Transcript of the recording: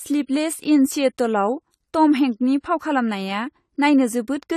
sleepless in सिएटोलआव टम हेंकनि फाव खालामनाया नायनो जोबोद